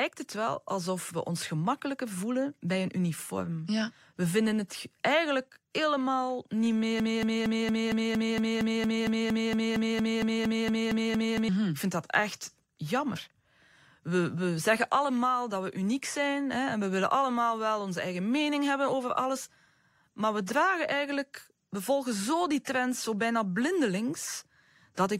het wel alsof we ons gemakkelijker voelen bij een uniform. Ja. We vinden het eigenlijk helemaal niet meer Mhm. Ik vind dat echt jammer. We, we zeggen allemaal dat we uniek zijn hè, en we willen allemaal wel onze eigen mening hebben over alles. Maar we dragen eigenlijk, we volgen zo die trends, zo bijna blindelings, dat ik